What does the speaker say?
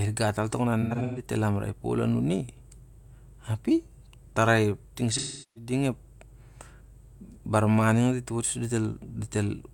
i gat al tok nanat na dit el amrai pol anuni, api ep tarai ting ep barman ning na dit wut kon i ding